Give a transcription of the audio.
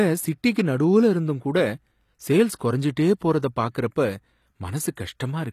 சிட்டிக்கு நடூல இருந்தும் கூட சேல்ஸ் குறைஞ்சுகிட்டே போறதா பார்க்கறப்ப மனசு கஷ்டமா